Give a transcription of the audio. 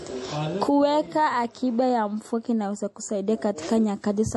Kuweka akiba ya mvua kunaweza kusaidia katika nyakati za